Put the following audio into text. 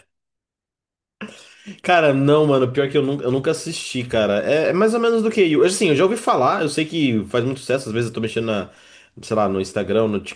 Cara, não, mano. Pior que eu nunca, eu nunca assisti, cara. É, é mais ou menos do que eu. Assim, eu já ouvi falar, eu sei que faz muito sucesso, às vezes eu tô mexendo na, sei lá, no Instagram, no